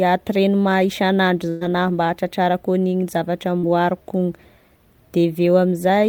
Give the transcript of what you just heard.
antrenema isagnandro zany ah mba ahatratrarako an'igny zavatra amboariko igny de aveo amzay